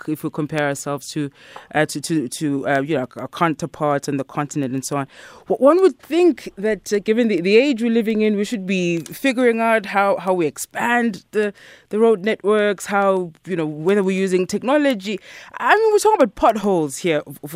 if we compare ourselves to uh, to, to, to uh, you know, our counterparts on the continent and so on. One would think that uh, given the, the age we're living in, we should be figuring out how, how we expand the, the road networks, how, you know, whether we're using technology. I mean, we're talking about potholes here,